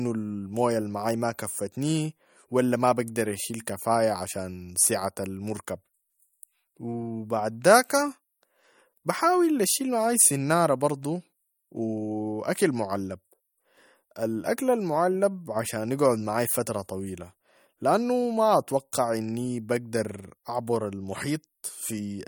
إنو الموية المعاي ما كفتني ولا ما بقدر أشيل كفاية عشان سعة المركب و بعد داك بحاول أشيل معاي سنارة برضو وأكل معلب الأكل المعلب عشان يقعد معاي فترة طويلة، لأنو ما أتوقع إني بقدر أعبر المحيط في